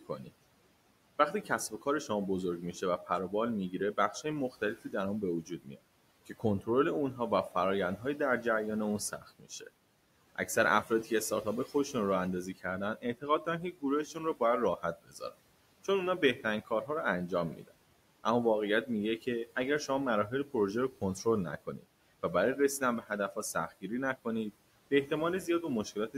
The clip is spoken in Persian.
کنید وقتی کسب و کار شما بزرگ میشه و پروبال میگیره بخشهای مختلفی در اون به وجود میاد که کنترل اونها و فرایندهای در جریان اون سخت میشه اکثر افرادی که استارتاپ خودشون رو اندازی کردن اعتقاد دارن که گروهشون رو باید راحت بذارن چون اونا بهترین کارها رو انجام میدن اما واقعیت میگه که اگر شما مراحل پروژه رو کنترل نکنید و برای رسیدن به هدفها سختگیری نکنید به احتمال زیاد با مشکلات